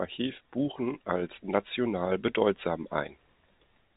Baumarchiv Buchen als "national bedeutsam" ein.